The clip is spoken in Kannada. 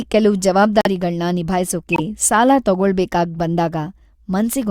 ಕೆಲ್ವು ಜವಾಬ್ದಾರಿಗಳ್ನ ನಿಭಾಯ್ಸೋಕೆ ಸಾಲ ತಗೊಳ್ಬೇಕಾಗ್‌ ಬಂದಾಗ ಮನ್ಸಿಗ್‌